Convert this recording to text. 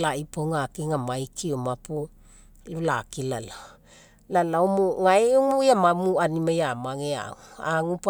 afalai pau gake gamai keoma puo, lau lake lalao. Lalao mo gae auga mo oi amamu aunimai amage agu pau